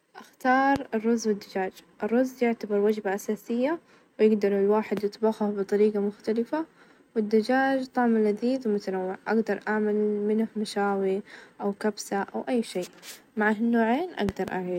أفظل البحر أحب أجوائها ،وهدوءها خصوصًا لحظات الغروب على الشاطئ، أحس إن البحر ينعش الروح ،وما في أحلى من الاسترخاء على الرمال ،أو السباحة في الموية.